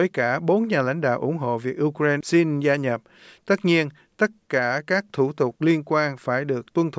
cả bốn nhà lãnh đạo ủng hộ việc Ukraine xin gia nhập. Tất nhiên, tất cả các thủ tục liên quan phải được tuân